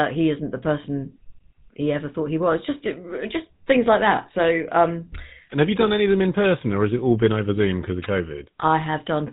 out he isn't the person he ever thought he was. Just just things like that. So. Um, and have you done any of them in person, or has it all been over Zoom because of COVID? I have done